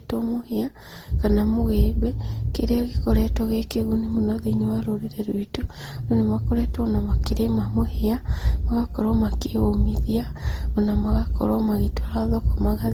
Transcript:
mũhia kana mũgĩmbĩ kĩrĩa gĩkoretwo gĩ kĩguni mũno thĩinĩ wa rũrĩrĩ rwĩtũ na nĩ makoretwo ona makĩrĩma mũhia magakorwo makĩ ũmithia ona magakorwo magĩtwara thoko